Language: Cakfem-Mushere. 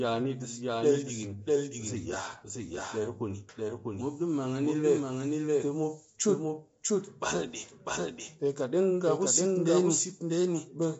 yaa ni del dighin be sa ya der kuni mop di mang a ni le te mop cut ti bal dɨ, pe kat deng nga ku seep nde ni